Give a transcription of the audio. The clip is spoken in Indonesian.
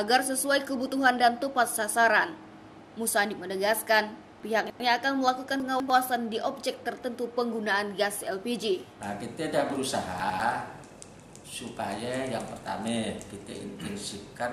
agar sesuai kebutuhan dan tepat sasaran. Musani menegaskan, pihaknya akan melakukan pengawasan di objek tertentu penggunaan gas LPG. Nah, kita sudah berusaha supaya yang pertama kita intensifkan